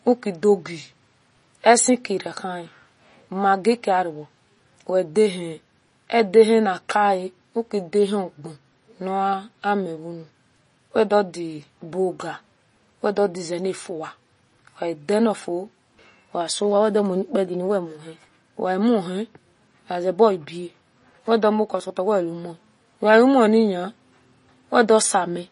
ukidogi esikerahn maggi keareo edanien edanienakae wadahiengon namiun wedida boga wedoi zlafua wedilofu wereuwe wediomuni padino wemuhi weimuni oba we domokusota wedumi weumumi wedosimi